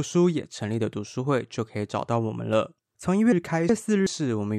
书也成立的读书会”，就可以找到我们了。从一月四日开始，我们